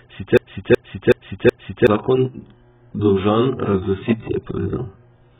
zakon dolžan razglasiti, je povedal.